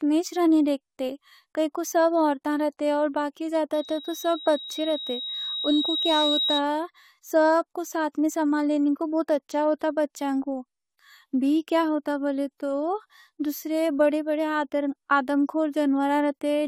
میں رہنے دیکھتے۔ کائیں کوں سب عورتاں رہتے اور باقی جاتا تھا تو سب بچے رہتے۔ ان کو کیا ہوتا، سب کو ساتھ میں سنبھال لینے کو بہت اچھا ہوتا، بچوں کو بھی۔ بڑے بڑے آدم خور جنورہ رہتے